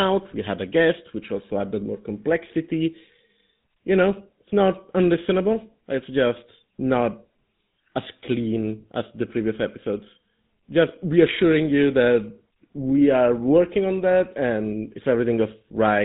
out. We had a guest, which also added more complexity. You know, it's not unlistenable. It's just not as clean as the previous episodes. Just reassuring you that we are working on that, and if everything goes right,